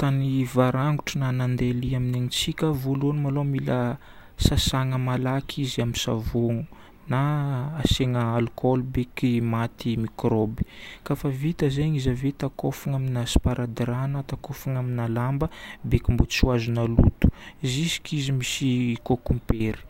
tany voarangotro.na mandeha li amin'ny antsika. Voalohany maloha mila sasagna malaky izy amin'ny savono na asiagna alikôla beky maty mikrôby. Kafa vita zagny izy ave, takofagna amina sparadrap na takofagna amina lamba beky mbô tsy ho azona loto jusque izy misy kôkobera